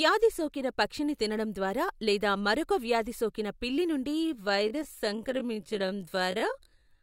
వ్యాధి సోకిన పక్షిని తినడం ద్వారా లేదా మరొక వ్యాధి సోకిన పిల్లి నుండి వైరస్ సంక్రమించడం ద్వారా